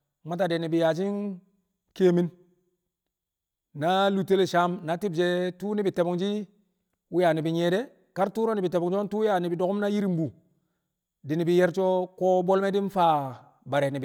mwata diyen ni̱bi̱ yaa shi̱ ke̱e̱mi̱n na lu̱tte̱ le̱ saam na ti̱bshe̱ tụu̱ ni̱bi̱ te̱mbu̱ngshi̱ wu̱ yaa ni̱bi̱ nyi̱ye̱ de̱ kar tu̱ro̱ ni̱bi̱ te̱mbu̱ngshi̱ wu̱ tụu̱ yaa ni̱bi̱ do̱ku̱m na yi̱ri̱mbu̱ di̱ ni̱bi̱ ye̱r so̱ ko̱ bwe̱l me̱ di̱ faa bare̱ wu̱ ni̱bi̱